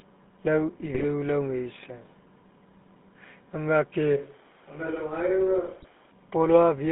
lau ifeu lauheisa. Auga ke amai alao gae aga polo afia